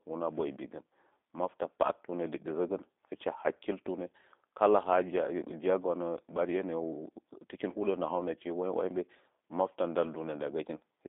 hunə boye bi'igən mafta pe'antunə dɨ bizzgən hɨcha hakiltunə kala ha ja'an gaunə bariye hə'ə tikin hudə nahaunəchi wai wai ba malta ndaldunə ndagəkin